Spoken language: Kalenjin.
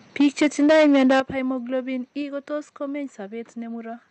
Biik che tindo mnyandoap hemoglobin E ko tos' ko meny' sobet ne muro.